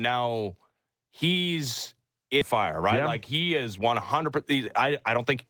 now he's in fire, right? Yeah. Like he is 100%. I, I don't think